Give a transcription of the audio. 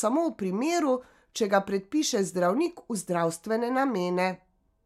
samo v primeru, če ga predpiše zdravnik v zdravstvene namene.